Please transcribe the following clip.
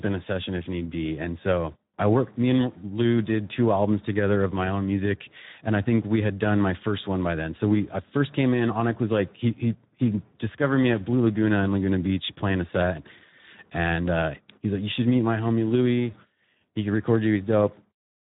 in a session if need be. And so I worked, me and Lou did two albums together of my own music. And I think we had done my first one by then. So we, I first came in, Onik was like, he, he, he discovered me at Blue Laguna in Laguna Beach playing a set. And uh, he's like, you should meet my homie Louie. He can record you. He's dope